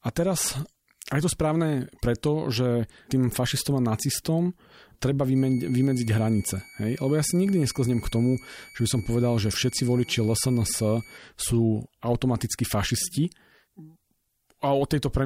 A teraz a je to správne preto, že tým fašistom a nacistom treba vymedziť, hranice. Hej? Lebo ja si nikdy nesklznem k tomu, že by som povedal, že všetci voliči LSNS sú automaticky fašisti, a o tejto premise